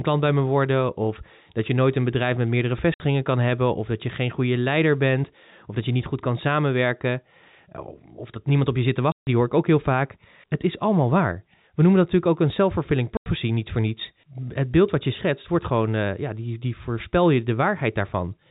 klant bij me worden, of dat je nooit een bedrijf met meerdere vestigingen kan hebben, of dat je geen goede leider bent, of dat je niet goed kan samenwerken, eh, of dat niemand op je zit te wachten, die hoor ik ook heel vaak. Het is allemaal waar. We noemen dat natuurlijk ook een self-fulfilling prophecy, niet voor niets. Het beeld wat je schetst wordt gewoon, eh, ja, die, die voorspel je de waarheid daarvan.